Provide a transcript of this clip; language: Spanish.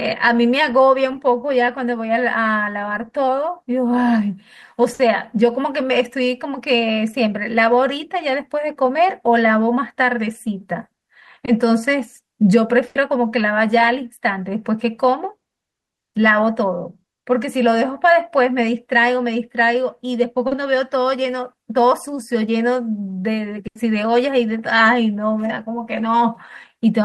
a mí me agobia un poco ya cuando voy a, la- a lavar todo. Digo, ay, o sea, yo como que me estoy como que siempre lavo ahorita ya después de comer o lavo más tardecita. Entonces, yo prefiero como que lavar ya al instante, después que como lavo todo. Porque si lo dejo para después, me distraigo, me distraigo, y después cuando veo todo lleno, todo sucio, lleno de, de que si de ollas y de, ay, no, me da como que no, y tengo